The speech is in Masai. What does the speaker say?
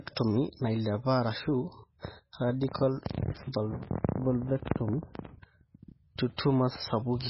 vulvectomy nailepa ashu radical vulvectomy to tumours sapuki,